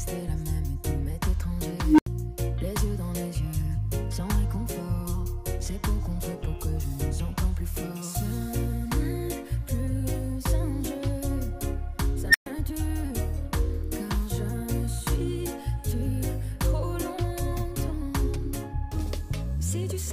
resté là. Si tu